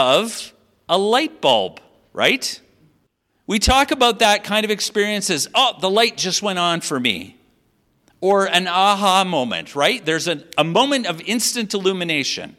of a light bulb, right? We talk about that kind of experience as, oh, the light just went on for me or an aha moment, right? There's a, a moment of instant illumination,